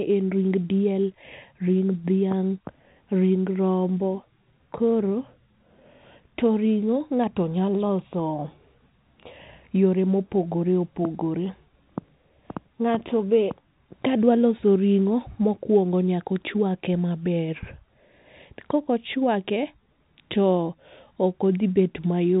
en ring diel, ring dhiang', ring rombo. Koro, to ring'o ng'ato nya loso yore mopogoreopogore. Ng'ato be ka dw loso ring'o mokwongo nyaka ochwake maber .Kokochwake, to ok odhi bet mayom,